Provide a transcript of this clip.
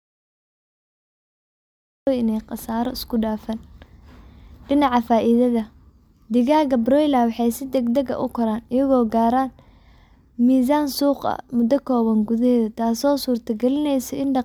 faa’iidooyin iyo khasaarooyin isku dhafan. Dhinaca faa’iidada, digaagga broiler waxay si degdeg ah u koraan, iyagoo gaara miisaan suuq ah muddo kooban gudaheed, taasoo suurtagelinaysa in